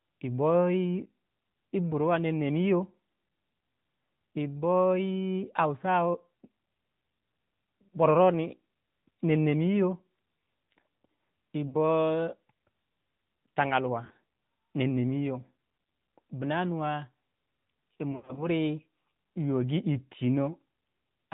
yi boyi burwa a nem iyo, i boyi ausa, bororo ni. nen nem yi yoh yi boi tangal wa nennenm iyo. bina nuwa yimura buri yi yogi yir tinon